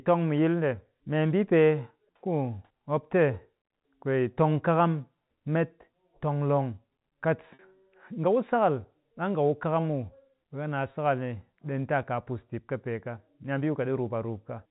tong mu yil nde, membii pee ku mop te kwee tong kakam met tong long. Kat nga ku sakal ɗang nga ku kakam muw, ɓe ka naa sakal ni ɗenta a kaa pustip kɨpee ka. Ni a mbii ku ka ɗi rup a rup ka.